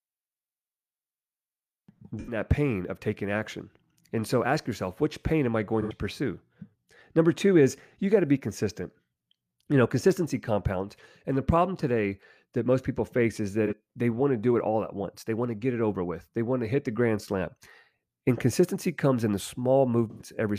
than that pain of taking action. And so ask yourself, which pain am I going to pursue? Number two is you got to be consistent. You know, consistency compounds. And the problem today that most people face is that they want to do it all at once. They want to get it over with. They want to hit the grand slam. And consistency comes in the small movements every